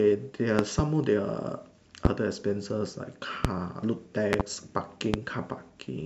there there are some more there are other expenses like car lab tax parking car parking